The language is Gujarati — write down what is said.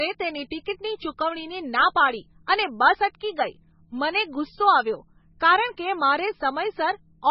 તેની ટિકિટની ચૂકવણીની ના પાડી અને બસ અટકી ગઈ. મને ગુસ્સો આવ્યો કારણ કે મારે સમયસર